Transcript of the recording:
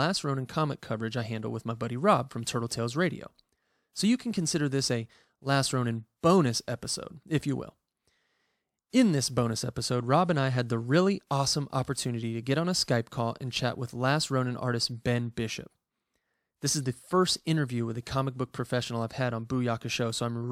last Ronin comic coverage I handle with my buddy Rob from Turtle Tales Radio. So you can consider this a Last Ronin bonus episode, if you will. In this bonus episode, Rob and I had the really awesome opportunity to get on a Skype call and chat with Last Ronin artist Ben Bishop. This is the first interview with a comic book professional I've had on Booyaka Show, so I'm